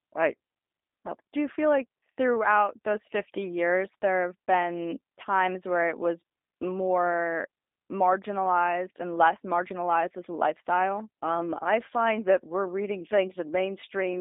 Right. Do you feel like throughout those 50 years, there have been times where it was more marginalized and less marginalized as a lifestyle? Um, I find that we're reading things in mainstream